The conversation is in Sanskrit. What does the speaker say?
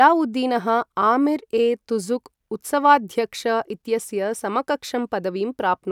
अलाउद्दीनः आमीर् ए तुज़ुक् उत्सवाध्यक्ष इत्यस्य समकक्षं पदवीं प्राप्नोत्।